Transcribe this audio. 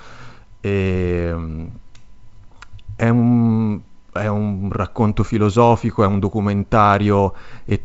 E, ehm, è un, è un racconto filosofico, è un documentario